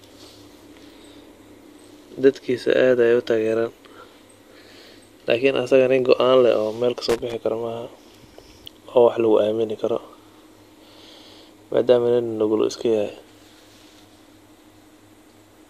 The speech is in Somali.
dadkisa aad Aya u tageeran lakini asaga nin gooan leeh oo meel kasibixi karoh maaha oo wax lagu amini karoh madama nin nuugul iskayahaa .